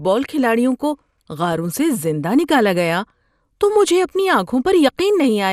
بال کھلاڑیوں کو غاروں سے زندہ نکالا گیا تو مجھے اپنی آنکھوں پر یقین نہیں